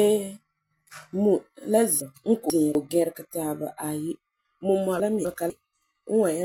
bee mui la zɛɛrɔ ko gerige taaba aayi mumɔlega la mi n wa nyaŋɛ